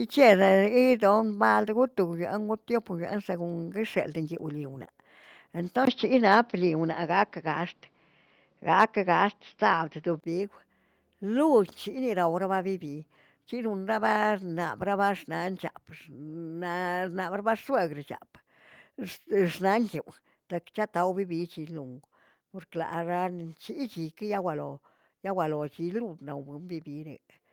chichieri yidoꞌo bald gotuꞌun rangutiopꞌ ganx segun guixenldiꞌnyodiliunaꞌ, entonshch chinaꞌa bliꞌonaꞌ gak gaxt, gakə gaxt chsabd, domingw, lun chindaurababidꞌ chiroꞌn rabad naꞌ brabaxt anchap xnaꞌa ba baxsuꞌachgrchapch ers- eryanyuꞌ tak chatawaobibi chilong orklarara ichigui yawalo yawalo chiling yawong bibireꞌe,